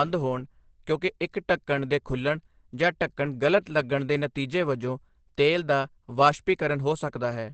ਬੰਦ ਹੋਣ, ਕਿਉਂਕਿ ਇੱਕ ਢੱਕਣ ਦੇ ਖੁੱਲ੍ਹਣ ਜਾਂ ਢੱਕਣ ਗਲਤ ਲੱਗਣ ਦੇ ਨਤੀਜੇ ਵਜੋਂ ਤੇਲ ਦਾ ਵਾਸ਼ਪੀਕਰਨ ਹੋ ਸਕਦਾ ਹੈ।